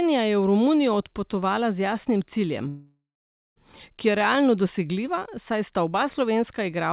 je v Romunijo odpotovala z jasnim ciljem, ki je realno dosegljiva, saj sta oba slovenska